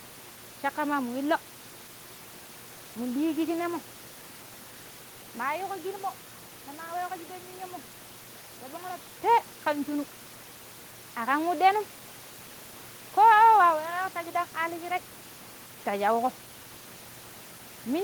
caƙƙama mu illo mun ɗii kiji nemo mayiƙo kimo nima weƙo shiɗam ninya̱nmo̱ ya ɓongno pee ƙan shinu, akam wu ɗenum ko weƙeƙo ta shiɗam ayi shirei ta sauƙo minji